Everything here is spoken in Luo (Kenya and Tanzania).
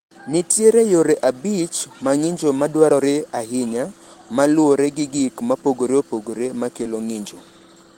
Nitie yore abich mag ng’injo ma dwarore ahinya ma luwore gi gik mopogore opogore ma kelo ng’injo.